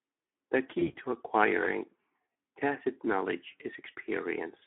The key to acquiring tacit knowledge is experience.